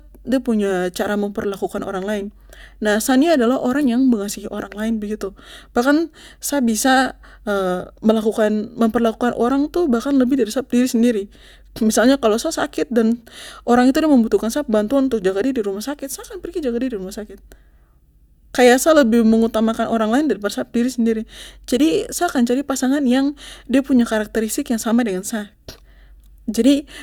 de punya cara memperlakukan orang lain nah sa ini adalah orang yang mengasihi orang lain begitu bahkan sa bisa melakukan memperlakukan orang tuh bahkan lebih dari sa pu diri sendiri misalnya kalo sa sakit dan orang itu membutuhkan sap bantuan untuk jaga de di rumah sakit sa akan pergi jaga de dirumah sakit kaya sa lebih mengutamakan orang lain daripada sap diri sendiri jadi sa akan cari pasangan yang de punya karakteristik yang sama dengan sa jadi